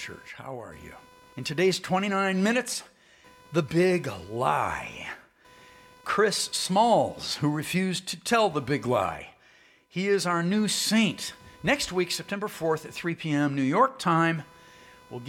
Church. How are you? In today's 29 minutes, the big lie. Chris Smalls, who refused to tell the big lie. He is our new saint. Next week, September 4th at 3 p.m. New York time, we'll give